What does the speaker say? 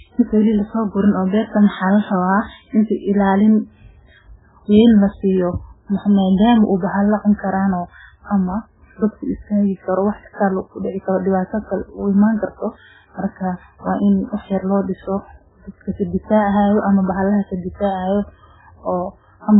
inta beerta lasoguraan waxa larawa in ilaaliin wayn lasiyo maadama oo bahala cuni karaan oo ama daab ka isatagi karo ama wax kasta kadic karo dibaata kaal uu iman karto marka waa in wax yaar loo diso kadifacayo ama bahalaha kadifacayo ama